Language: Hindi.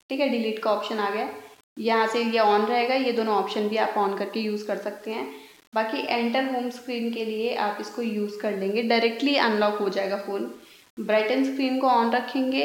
ठीक है डिलीट का ऑप्शन आ गया यहाँ से ये ऑन रहेगा ये दोनों ऑप्शन भी आप ऑन करके यूज़ कर सकते हैं बाकी एंटर होम स्क्रीन के लिए आप इसको यूज़ कर लेंगे डायरेक्टली अनलॉक हो जाएगा फ़ोन ब्राइटन स्क्रीन को ऑन रखेंगे